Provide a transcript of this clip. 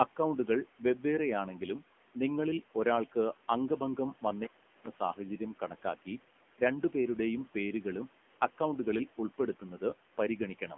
അക്കൗണ്ടുകൾ വെവ്വേറെയാണെങ്കിലും, നിങ്ങളിൽ ഒരാൾക്ക് അംഗഭംഗം വന്നേക്കാവുന്ന സാഹചര്യം കണക്കാക്കി രണ്ട് പേരുടെയും പേരുകളും അക്കൗണ്ടുകളിൽ ഉൾപ്പെടുത്തുന്നത് പരിഗണിക്കണം.